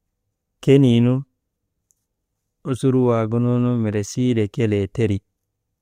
keniinu osur waagunu mireesiile kelee teri,